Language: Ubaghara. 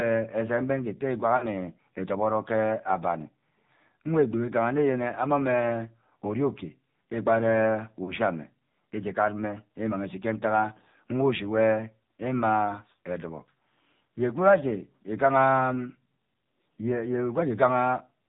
esene wey igwaha nni doboro ke abanni. nwe egbi îganne yene ame mme ori-okay igbad ushi ame echi gad mme umang ushi ke nteshe mme ushi wor íma edubor. ye wor aje îgaha igaha